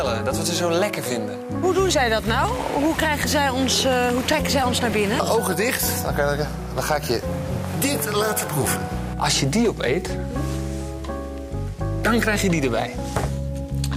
bestellen? Dat we ze zo lekker vinden. Hoe doen zij dat nou? Hoe, krijgen zij ons, eh, hoe trekken zij ons naar binnen? Ogen dicht, dan, dan ga ik je dit laten proeven. Als je die opeet, dan krijg je die erbij.